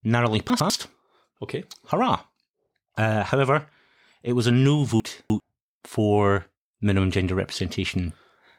narrowly passed. Okay. Hurrah. Uh, however, it was a no vote for minimum gender representation